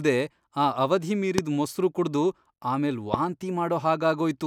ಆ ಅವಧಿ ಮೀರಿದ್ ಮೊಸ್ರು ಕುಡ್ದು ಆಮೇಲ್ ವಾಂತಿ ಮಾಡೋ ಹಾಗಾಗೋಯ್ತು.